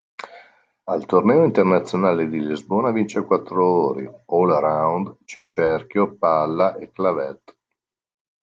Al Torneo Internazionale di Lisbona vince quattro ori: all-around, cerchio, palla e clavette.